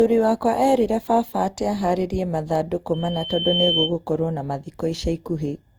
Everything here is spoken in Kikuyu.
wakwa eerire baba ati aharĩrie mathandũkũ mana tondũ nĩ gũgũkorwo na mathiko ica ikuhĩ.